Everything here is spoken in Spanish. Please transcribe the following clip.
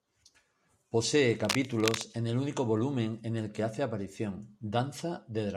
Posee capítulos en el único volumen en el que hace aparición, "Danza de